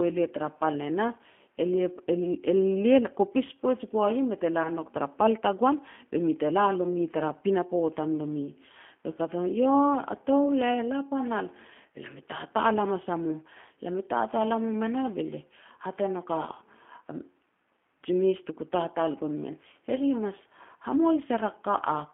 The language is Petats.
lia tara pal ne nah, elia kopis poij gua ien be lia te la nouk tara pal tagoan, be mi te la nomi8 tara pinapo tamlomi." Be kat a no, "Io, a touleh, la pan al." Be lam e tatal hamas a mum, lam e tatal a mum e nah be lia hat e nouk a ji mes tuku tatal gon men, "E ri mas hamois er a